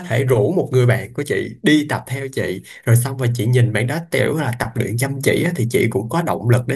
thể rủ một người bạn của chị đi tập theo chị rồi xong rồi chị nhìn bạn đó kiểu là tập luyện chăm chỉ á, thì chị cũng có động lực để